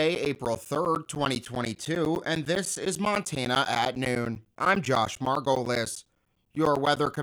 April 3rd, 2022, and this is Montana at noon. I'm Josh Margolis. Your Weather